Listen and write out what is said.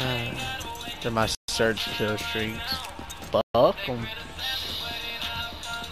Uh, they're my surge kill streaks. Fuck them.